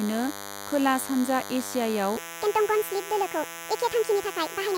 खोला सानजा एसियायाव, केन्टंगन स्लिट दोलोखौ एखे थांखिनि थाखाय बाहायनाय